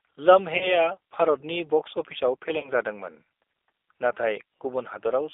लम्हे'आ भारतनि बक्स अफिसाव फेलें जादोंमोन, नाथाय गुबुन हादोराव